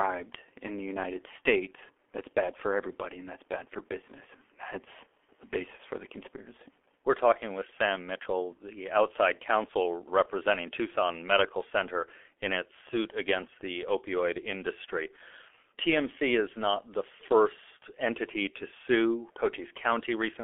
in the United States, that's bad for everybody and that's bad for business. That's the basis for the conspiracy. We're talking with Sam Mitchell, the outside counsel representing Tucson Medical Center in its suit against the opioid industry. TMC is not the first entity to sue. Cochise County recently